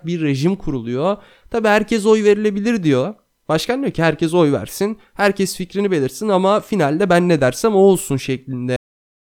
bir rejim kuruluyor. Tabi herkes oy verilebilir diyor. Başkan diyor ki herkes oy versin. Herkes fikrini belirsin ama finalde ben ne dersem o olsun şeklinde